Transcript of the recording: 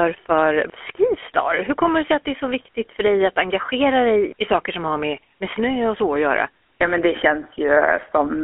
för Skistar. Hur kommer det sig att det är så viktigt för dig att engagera dig i saker som har med, med snö och så att göra? Ja, men det känns ju som